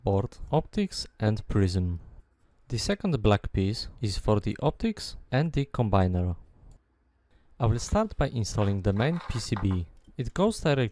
board, optics and prism. The second black piece is for the optics and the combiner. I will start by installing the main PCB. It goes directly